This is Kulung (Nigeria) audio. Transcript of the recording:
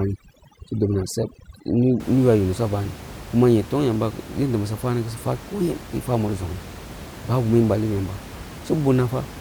a’bani su dobna set niyo ya’yunusum abani, kuma nya tong yamba yanda su fwani sufwa ko yen ya fwa muri zong-yi ba abunda gumu nbagli yanzu, su bunna fa,